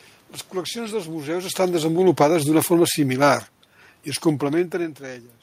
Les col·leccions dels museus estan desenvolupades d'una forma similar i es complementen entre elles.